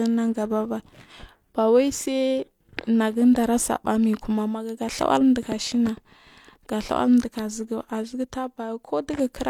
gabba bawai sainagu daresa bamain kuma manage ga ɗhawanjik shiy. Ga ɗhawanjik shiya azugutah ba ko ɗugu kirai